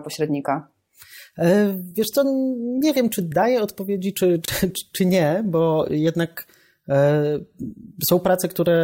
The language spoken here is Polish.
pośrednika. Wiesz co, nie wiem, czy daję odpowiedzi, czy, czy, czy nie, bo jednak E, są prace, które